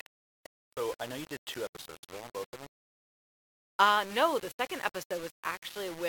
so i know you did two episodes was i on both of them uh no the second episode was actually